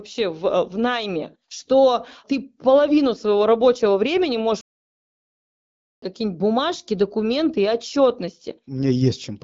в, а, в найме, что ты половину своего рабочего времени можешь какие-нибудь бумажки, документы и отчетности. Мне есть чем